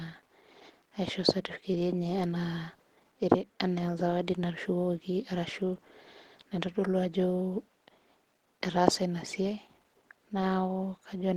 aisho certificati enye enaa ere enaa zawadi [css] natushukoki arashu naitodolo ajo etaa ina siai. Naaku kajo